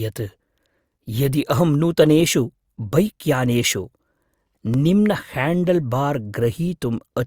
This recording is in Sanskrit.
यत् यदि अहं नूतनेषु बैक्यानेषु निम्नह्याण्डल्बार् ग्रहीतुम्